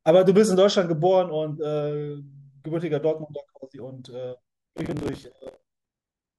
Aber du bist in Deutschland geboren und äh, gebürtiger Dortmunder quasi und äh, durch und durch.